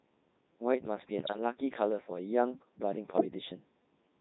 white must be an unlucky colour for A young budding politician